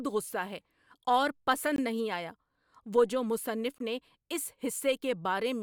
غصہ ہے اور پسند نہیں آیا وہ جو مصنف نے اس حصے کے بارے